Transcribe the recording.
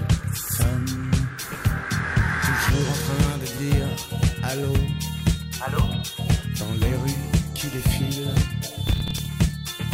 son Toujours en train de dire allô. Allô Dans les rues qui défilent.